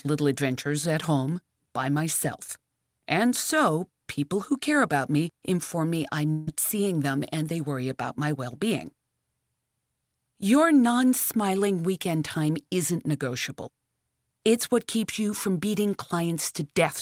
little adventures at home by myself. And so, people who care about me inform me I'm not seeing them and they worry about my well being. Your non smiling weekend time isn't negotiable. It's what keeps you from beating clients to death